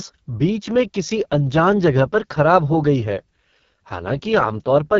बीच में किसी अनजान जगह पर खराब हो गई है, हालांकि आम तौर पर